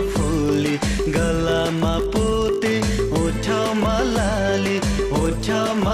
फुली गलामा पोते